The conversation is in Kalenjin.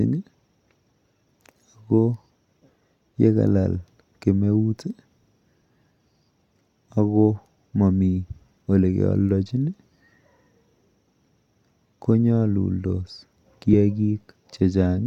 ako yekalal kemeut ako momi olikealdochin konyoluldos kiakik chechang